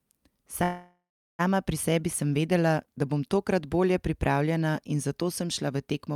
Sama pri sebi sem vedela, da bom tokrat bolje pripravljena in zato sem šla v tekmo